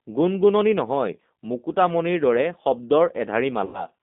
গুণগুণনি নহয় মুকুতা মণিৰ দৰে শব্দৰ এধাৰী